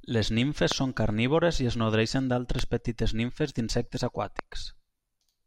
Les nimfes són carnívores i es nodreixen d'altres petites nimfes d'insectes aquàtics.